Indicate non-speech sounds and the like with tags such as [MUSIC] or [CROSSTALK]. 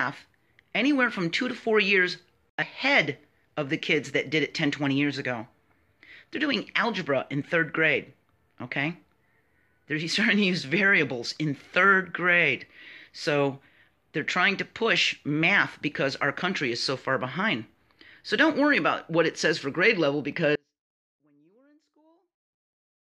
anywhere from two to four years ahead of the kids that did it 10, 20 years ago. They're doing algebra in third grade, okay? They're [LAUGHS] starting to use variables in third grade. So they're trying to push math because our country is so far behind. So don't worry about what it says for grade level because